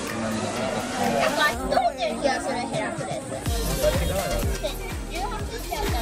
们。